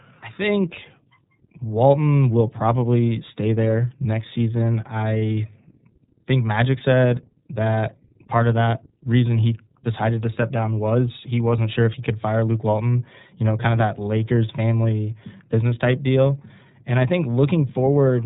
I think Walton will probably stay there next season. I think Magic said that part of that reason he decided to step down was. He wasn't sure if he could fire Luke Walton, you know, kind of that Lakers family business type deal. And I think looking forward,